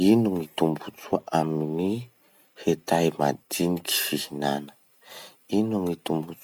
Ino gny tombotsoa amy gny hitay madiniky fihinana? Ino ny tombotsoa